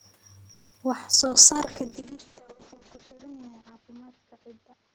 Wax-soo-saarka digirta wuxuu ku xiran yahay caafimaadka ciidda.